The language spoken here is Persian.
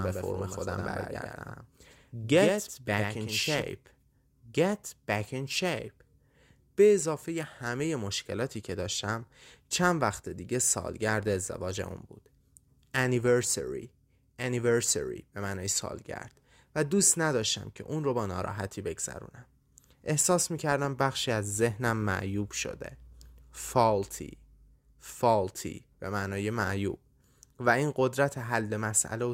به فرم خودم برگردم Get back in shape Get back in shape به اضافه همه مشکلاتی که داشتم چند وقت دیگه سالگرد اون بود anniversary anniversary به معنای سالگرد و دوست نداشتم که اون رو با ناراحتی بگذرونم احساس میکردم بخشی از ذهنم معیوب شده فالتی فالتی به معنای معیوب و این قدرت حل مسئله و